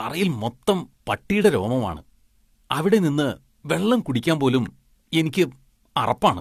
തറയില്‍ മൊത്തം പട്ടീടെ രോമമാണ്, അവിടെ നിന്ന് വെള്ളം കുടിക്കാന്‍ പോലും എനിക്ക് അറപ്പാണ്.